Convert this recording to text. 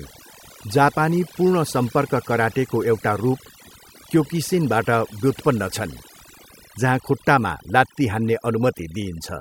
जापानी पूर्ण सम्पर्क कराटेको एउटा रूप, क्योकुसिनबाट व्युत्पन्न छन् जहाँ खुट्टामा लात्ती हान्ने अनुमति दिइन्छ।